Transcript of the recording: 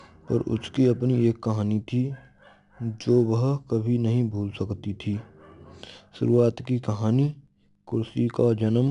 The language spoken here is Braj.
aur uski apni ek kahani thi jo vah kabhi nahin bhul sakti thi. Shurat ki khani kursi ka janm